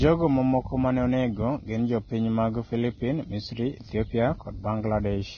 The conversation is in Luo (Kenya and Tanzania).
Jogo mamoko mane onego gin jopiny mag Filipin, Misri, Ethiopia kod Bangladesh.